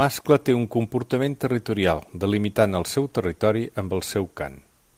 mascle té un comportament territorial, delimitant el seu territori amb el seu cant.